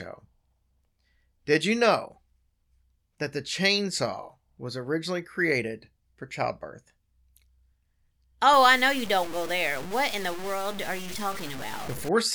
show. Did you know that the chainsaw was originally created for childbirth? Oh, I know you don't go there. What in the world are you talking about? Before C